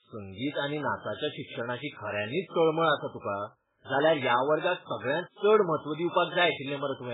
संगीत आनी नाचाच्या शिक्षणाची खऱ्यांनीच तळमळ आसा तुका, जाल्यार ह्या वर्गाक सगळ्यांत चड म्हत्व दिवपाक जाय आशिल्लें मरे तुवें.